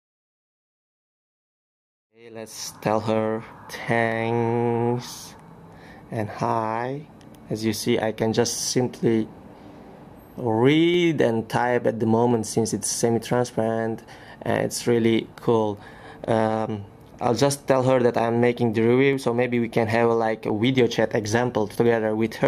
welcome okay let's tell her thanks and hi as you see I can just simply read and type at the moment since it's semi-transparent and it's really cool um, I'll just tell her that I'm making the review so maybe we can have a, like a video chat example together with her